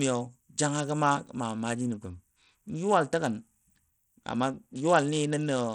janga ma mamaji le amma yuwal ni nən nə